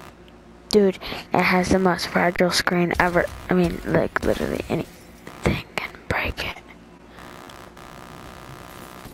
Dude, it has the most fragile screen ever. I mean, like, literally anything can break it.